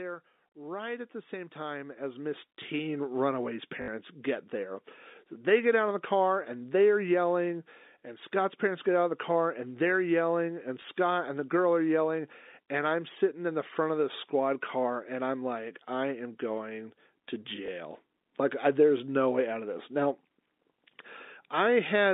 there right at the same time as Miss Teen Runaway's parents get there. They get out of the car and they're yelling, and Scott's parents get out of the car and they're yelling and Scott and the girl are yelling and I'm sitting in the front of the squad car and I'm like I am going to jail. Like I, there's no way out of this. Now I had